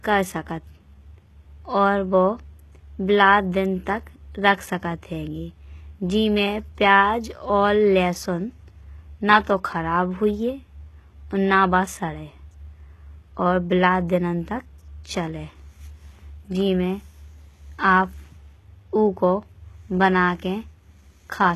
कर सकत। और बो बिलात दिन तक रख सकत हैंगे। जीमे प्याज और लहसुन ना तो खराब हुईये। और ना बा सड़े और बिलात दिनन तक चले। जीमे आप उको बनाके खा